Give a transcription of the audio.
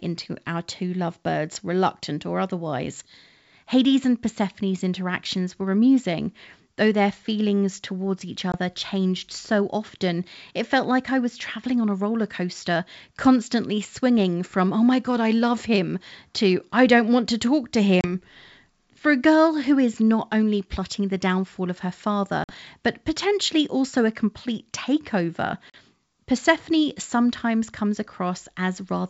into our two lovebirds, reluctant or otherwise. Hades and Persephone's interactions were amusing, Though their feelings towards each other changed so often, it felt like I was travelling on a roller coaster, constantly swinging from, oh my god, I love him, to, I don't want to talk to him. For a girl who is not only plotting the downfall of her father, but potentially also a complete takeover, Persephone sometimes comes across as rather